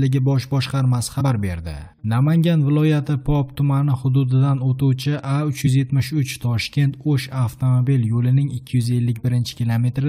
bosh boshqarmasi xabar berdi. Namangan viloyati Pop tumani hududidan o'tuvchi A373 Toshkent-O'sh avtomobil yo'lining 251-kilometrida